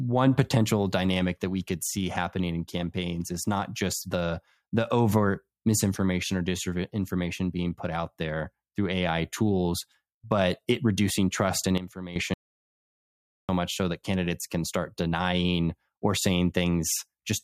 one potential dynamic that we could see happening in campaigns is not just the the overt misinformation or disinformation being put out there through AI tools, but it reducing trust in information much so that candidates can start denying or saying things just